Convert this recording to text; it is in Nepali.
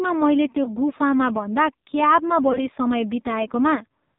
मैले त्यो गुफामा भन्दा क्याबमा बढी समय बिताएकोमा